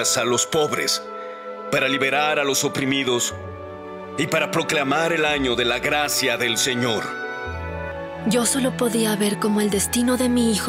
a los pobres, para liberar a los oprimidos y para proclamar el año de la gracia del Señor. Yo solo podía ver cómo el destino de mi hijo